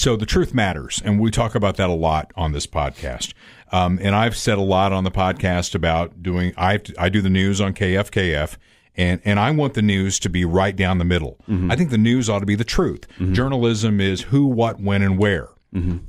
So the truth matters. And we talk about that a lot on this podcast. Um, and I've said a lot on the podcast about doing, I, I do the news on KFKF. And, and I want the news to be right down the middle. Mm-hmm. I think the news ought to be the truth. Mm-hmm. Journalism is who, what, when, and where. Mm-hmm.